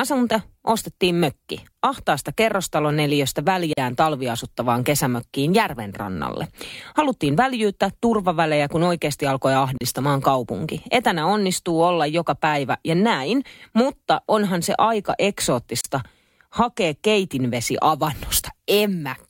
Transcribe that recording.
asunto, ostettiin mökki. Ahtaasta kerrostalon neliöstä väljään talviasuttavaan kesämökkiin järven rannalle. Haluttiin väljyyttä, turvavälejä, kun oikeasti alkoi ahdistamaan kaupunki. Etänä onnistuu olla joka päivä ja näin, mutta onhan se aika eksoottista – hakee keitinvesiavannosta. En mä